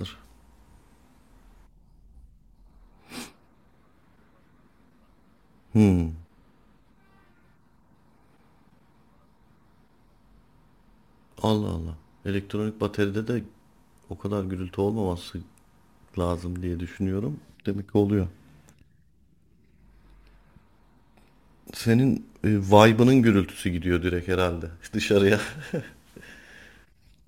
Hmm. Allah Allah. Elektronik bateride de o kadar gürültü olmaması lazım diye düşünüyorum. Demek ki oluyor. Senin e, vibe'ının gürültüsü gidiyor direkt herhalde dışarıya.